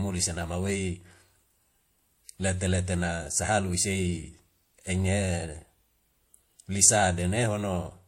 kemuli senama wei lete lete na sahalu isei eini lisadene hono